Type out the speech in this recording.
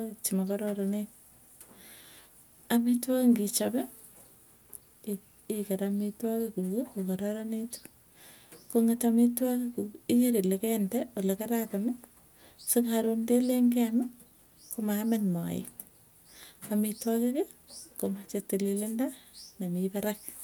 chemokararanen, amitwogik ngichopi i iker amitwogik kuuki, kokararanit, kong'et amitwogik kuuk iker olekende ole kararani, sikaron kelen keam komamin maet. Amitwogiiki ko chetilileni nemi parak.